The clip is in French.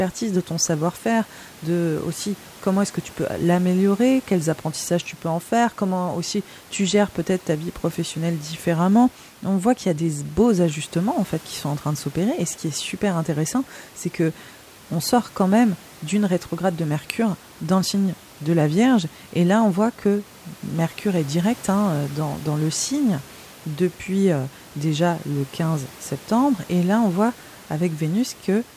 expertise, de ton savoir-faire, de aussi comment est-ce que tu peux l'améliorer, quels apprentissages tu peux en faire, comment aussi tu gères peut-être ta vie professionnelle différemment. On voit qu'il y a des beaux ajustements en fait qui sont en train de s'opérer et ce qui est super intéressant, c'est que on sort quand même d'une rétrograde de Mercure dans le signe de la Vierge et là on voit que Mercure est direct hein, euh, dans, le signe depuis euh, déjà le 15 septembre. Et là, on voit avec Vénus que